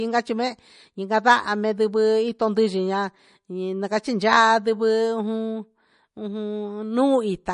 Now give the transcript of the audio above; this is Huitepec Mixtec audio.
inka chime'e inka kadame tungui itonduyii ña'a iin ya'a kanchin ya'a ndungui he jum, nuu itán